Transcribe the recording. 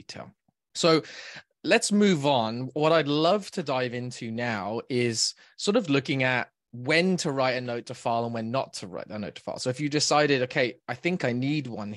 detail. So let's move on. What I'd love to dive into now is sort of looking at when to write a note to file and when not to write a note to file. So if you decided, okay, I think I need one